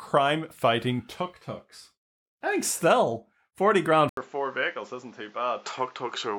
crime fighting tuk tuks. I think still, 40 grand for four vehicles isn't too bad. Tuk tuks are